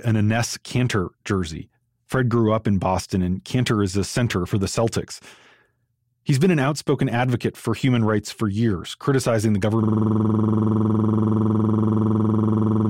an Enes Kanter jersey. Fred grew up in Boston, and Kanter is a center for the Celtics. He's been an outspoken advocate for human rights for years, criticizing the government